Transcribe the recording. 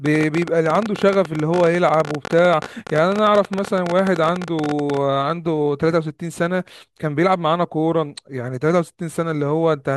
بي... بيبقى اللي عنده شغف اللي هو يلعب وبتاع يعني انا اعرف مثلا واحد عنده عنده 63 سنه كان بيلعب معانا كورة يعني 63 سنة اللي هو انت